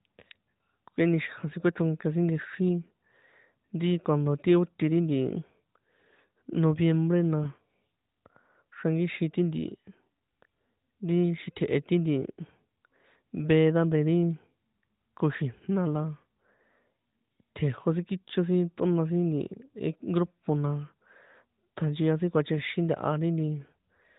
Kꞌuenixa sin kꞌuechronka sin nkexri ti cuando ri o ti ri nti noviembre na xrankixi ti nti, ri xitje̱he ri nti veda de ri koxijna̱ la tjejo sin kícho sin ṭꞌona sin grupo la ṭjanchia sin kjuachaxin ntaha ri nti